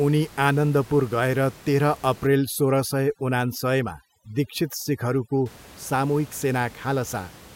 उनी आनन्दपुर गएर तेह्र अप्रेल, सोह्र सय उनान्सयमा दीक्षित सिखहरूको सामूहिक सेना खालसा